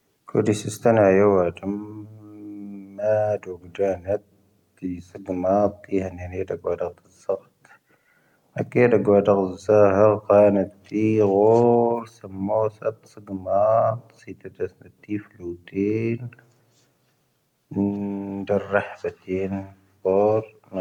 ⴽoⴷⵉ ⵙⵓⵙⵜⴰⵏⴰ ⵢⴰⵡⴰⴷ ⵎⵎⴰⴰⴷ ⵡⴰⴱ ⴷⵊⴰⵏⴻ ⵜⵉⵢⵢ ⵙⴳⵎⴰⴰⴷ ⵜⵉⵢⵢ ⵀⴰⵏⵢⴰⵏ ⵢⴰⴷⴰⴳⵡⴰⴰⴷ ⴰⵍ ⵜⵉⵙⴰⴰⴷ. ⴰⴽⴰⴷⴰⴳⵡⴰⴰⴷ ⴰⵍ ⵜⵉⵙⴰⴰⴷ ⵀⴰⵏⵢⴰⵏ ⵜⵉⵢⵢ ⴳⵀoⵔ ⵙⴰⵎo ⵙⴰⴷ ⵙⵉⴳⵎⴰⴰⴷ. ⵜⵉⵢⵢ ⵜⵉⵢⵢ ⵜⵉⵢⵢ ⵜⵉⵢⵢ ⵜⵉⵢⵢ ⵜⵉⵢⵢ ⵜⵉⵢⵢ ⵏⵏⴷⴰⵔ ⵔⴰⵀⴱⵉⵢ ⵜⵉⵢⵢ ⵏⵏⴷⴰⵔ